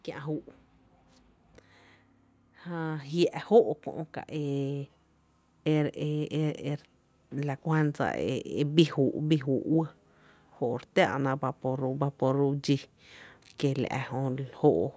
kiä’ júú’ jä e nɇɇ jia’ jóó’ kö’ e e ere la ku jan dsa i bii júú’ uɇɇ jó’ re tⱥⱥ’ ná vaporub dxii kiela’ jö jó’